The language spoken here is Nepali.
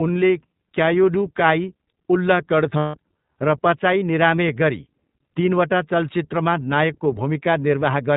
उनले क्यायोडु काई, उल्ला कडथल र पचाई निरामे गरी तिनवटा चलचित्रमा नायकको भूमिका निर्वाह